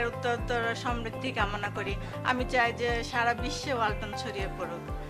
উত্তরোত্তর সমৃদ্ধি কামনা করি আমি চাই যে সারা বিশ্বে ওয়ালটন ছড়িয়ে পড়ুক